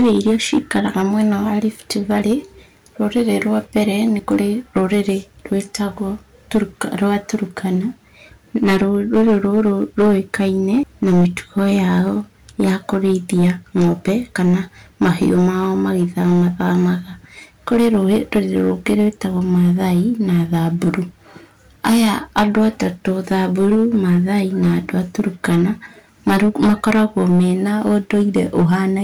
iria cikaraga mwena wa Rift Valley, rũrĩrĩ rwa mbere nĩkũrĩ rũrĩrĩ rwĩtagwo rwa Turukana, na rũrĩrĩ rũrũ rũĩkaine na mĩtugo yao ya kũrĩithia ng'ombe kana mahiũ mao magĩthamathamaga. Kũrĩ rũrĩrĩ rũngĩ rwitagwo Maathai na Thamburu. Aya andũ atatu, Thamburu, Maathai na andũ a Turukana, makoragwo mena ũndũire ũhanaine